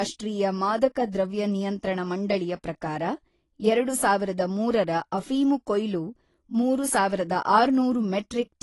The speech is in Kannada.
ಮಾದಕ ದ್ರವ್ಯ ನಿಯಂತ್ರಣ ಮಂಡಳಿಯ ಪ್ರಕಾರ, ಎರಡು ಸಾವಿರದ ಮೂರರ ಅಫೀಮು ಕೊಯ್ಲು ಮೂರು ಸಾವಿರದ ಆರುನೂರು ಮೆಟ್ರಿಕ್